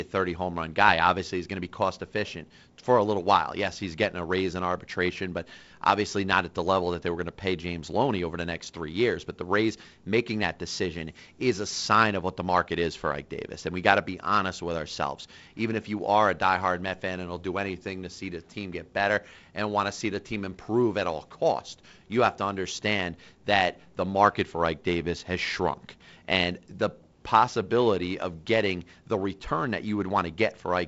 a 30 home run guy. Obviously, he's going to be cost efficient for a little while. Yes, he's getting a raise in arbitration, but obviously not at the level that they were going to pay James Loney over the next three years. But the Rays making that decision is a sign of what the market is for Ike Davis. And we got to be honest with ourselves. Even if you are a diehard Met fan and will do anything to see the team get better and want to see the team improve at all cost, you have to understand that the market for Ike Davis has shrunk. And the possibility of getting the return that you would want to get for Ike